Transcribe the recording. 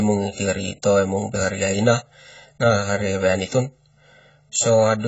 emung ve ka ri ke aina na kari ke anutun so aduk